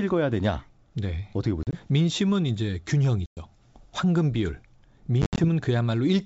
읽어야 되냐? 네. 어떻게 보세요? 민심은 이제 균형이죠. 황금 비율. 민심은 그야말로 1대1